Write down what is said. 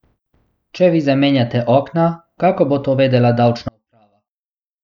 Če vi zamenjate okna, kako bo to vedela davčna uprava?